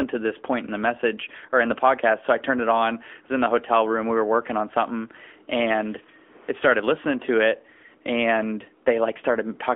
to this point in the message or in the podcast. So I turned it on. I was in the hotel room. We were working on something and it started listening to it. And they like started talking